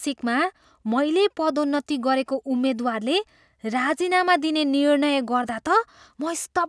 मैले पदोन्नति गरेको उम्मेद्वारले राजीनामा दिने निर्णय गर्दा त म स्तब्ध